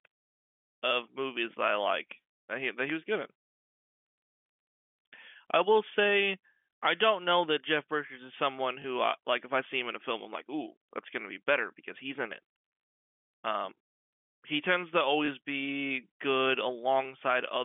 of movies that I like that he that he was good in. I will say, I don't know that Jeff Bridges is someone who I, like if I see him in a film, I'm like, ooh, that's gonna be better because he's in it. Um, he tends to always be good alongside other